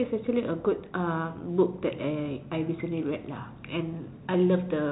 it's actually a good uh book that I I recently read lah and I love the